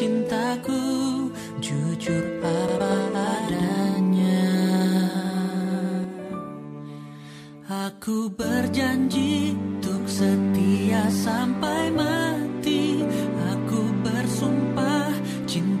cintaku Jujur apa adanya Aku berjanji Untuk setia sampai mati Aku